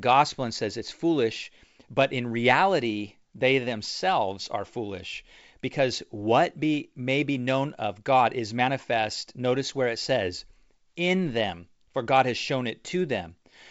gospel and says it's foolish, but in reality, they themselves are foolish because what be, may be known of God is manifest. Notice where it says, in them, for God has shown it to them.